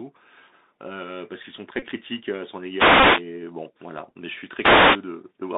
euh, parce qu'ils sont très critiques euh, à son égard. Et bon, voilà. Mais je suis très curieux de, de voir